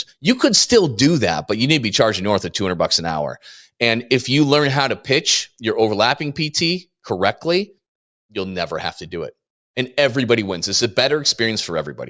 You could still do that, but you need to be charging north of 200 bucks an hour. And if you learn how to pitch your overlapping PT correctly, you'll never have to do it. And everybody wins. It's a better experience for everybody